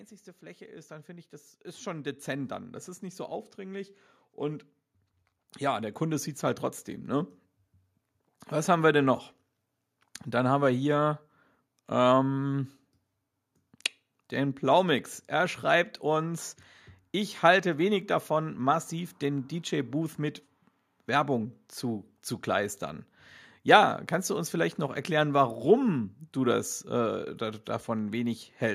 einzigste Fläche ist, dann finde ich, das ist schon dezent dann. Das ist nicht so aufdringlich. Und ja, der Kunde sieht es halt trotzdem, ne? Was haben wir denn noch? Dann haben wir hier ähm, den Plaumix. Er schreibt uns, ich halte wenig davon, massiv den DJ-Booth mit Werbung zu, zu kleistern. Ja, kannst du uns vielleicht noch erklären, warum du das äh, da, davon wenig